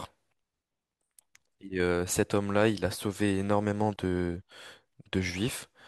Et euh, cet homme-là, il a sauvé énormément de, de juifs